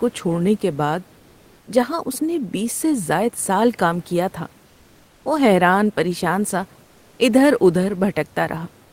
کو چھوڑنے کے بعد، جہاں اس نے بیس سے زائد سال کام کیا تھا، وہ حیران پریشان سا ادھر ادھر بھٹکتا رہا